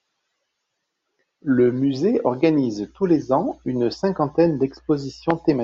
Le musée organise tous les ans une cinquantaine d'expositions